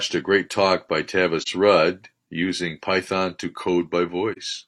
a great talk by Tavis Rudd, Using Python to Code by Voice.